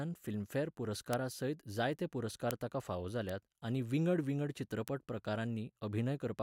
Filmfare पुरस्कारासयत जायते पुरस्कार ताका फावो जाल्यात आनी विंगड विंगड चित्रपट प्रकारांनी अभिनय